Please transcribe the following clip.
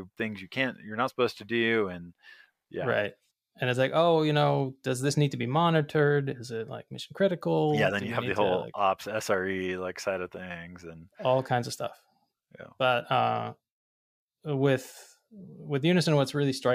things you can't you're not supposed to do and yeah right and it's like oh you know does this need to be monitored is it like mission critical yeah then do you have the whole to, like, ops sre like side of things and all kinds of stuff yeah but uh with with Unison, what's really